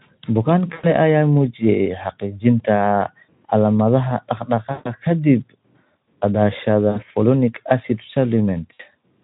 Bukaan ayaa muujiyay hagaajinta calaamadaha dhaqdhaqaaqa ka dib qaadashada folinic acid supplements.